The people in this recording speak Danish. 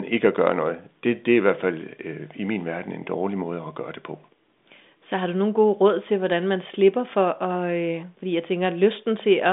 end ikke at gøre noget, det, det er i hvert fald øh, i min verden en dårlig måde at gøre det på. Så har du nogle gode råd til, hvordan man slipper for at... Øh, fordi jeg tænker, at lysten til at